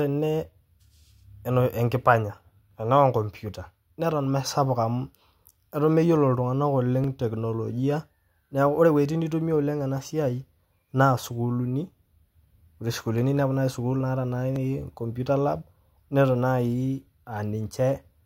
tene eno enkipanya enaa o nkomputa, neton mesapuk amu eton meyiolo iltung'anak oleng' teknolojia, neeku ore woitin nitumie oleng' ena siai naa sukuuluni eti sukuuluni inepu nai sukuul naata nai komputa lab, neton nai aa ninje